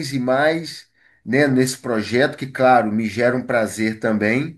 e mais, né, nesse projeto que, claro, me gera um prazer também,